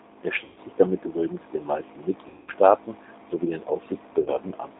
Er schließt sich damit übrigens den meisten Mitgliedstaaten sowie den Aufsichtsbehörden an.